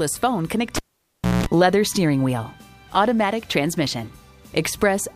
phone connectivity, leather steering wheel, automatic transmission, express